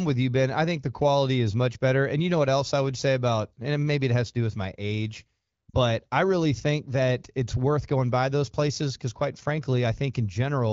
with you, Ben. I think the quality is much better. And you know what else I would say about, and maybe it has to do with my age, but I really think that it's worth going by those places because, quite frankly, I think in general,